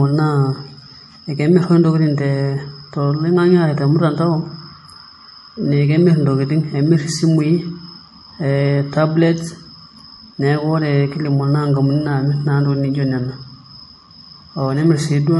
naa kemirr oshi ntokitin toloing'ang'e ashu tormutandao naa kemirr ntokitin, kemirr isimuui ,kemirr tablets neeku ore Kilimall naa nkampunini naamirr naa ntokitin nijio nena ooh nemirr sii duo